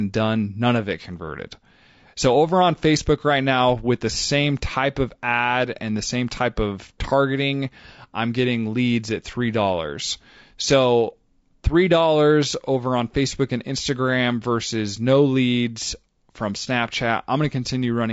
and done, none of it converted. So over on Facebook right now with the same type of ad and the same type of targeting, I'm getting leads at $3. So $3 over on Facebook and Instagram versus no leads from Snapchat. I'm going to continue running